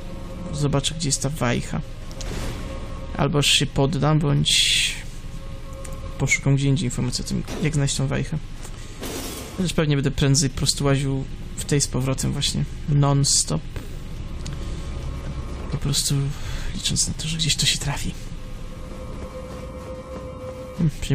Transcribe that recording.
zobaczę, gdzie jest ta wajcha. Albo aż się poddam, bądź poszukam gdzie indziej informacji o tym, jak znaleźć tą wajchę. Chociaż pewnie będę prędzej po prostu łaził w tej z powrotem właśnie, non-stop. Po prostu licząc na to, że gdzieś to się trafi. Hmm, przynajmniej